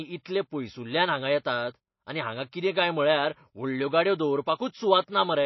इतलें पयसुल्ल्यान हांगां येतात आनी हांगां कितें काय म्हळ्यार व्हडल्यो गाडयो दवरपाकूच सुवात ना मरे.